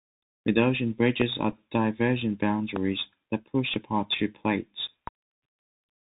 Mid-ocean ridges are divergent boundaries that push apart two plates.